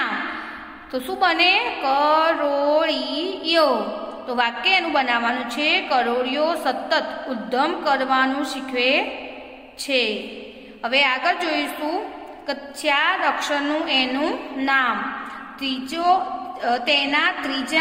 નામ તો શું બને કરોળિયો તો વાક્ય એનું બનાવવાનું છે કરોળિયો સતત ઉદ્ધમ કરવાનું શીખવે છે હવે આગળ જોઈશું કે ચાર અક્ષરનું એનું નામ ત્રીજો તેના ત્રીજા